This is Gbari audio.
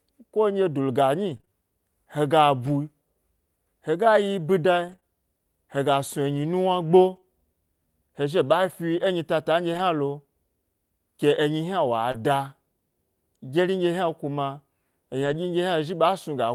ko nɗye duluga nyi hega bu hega yi ɓida hega snu enyi nuwna gbo he zhi he ɓa fi enyi tata hna lo, ke enyi hna wa da gyeri nɗye kuma ynaɗye nɗye hna, azhi ɓa snu ga